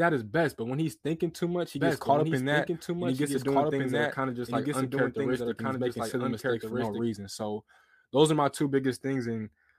at his best. But when he's thinking too much, he gets caught up in that, and he gets to doing things that are kind of just like uncharacteristic, and he's making silly mistakes for no reason. So those are my two biggest things. And